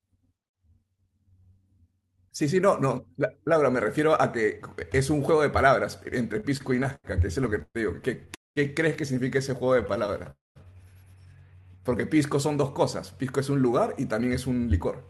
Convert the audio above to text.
Sí, sí, no, no. La- Laura, me refiero a que es un juego de palabras entre Pisco y Nazca, que eso es lo que te digo. ¿Qué, qué crees que significa ese juego de palabras? Porque pisco son dos cosas. Pisco es un lugar y también es un licor.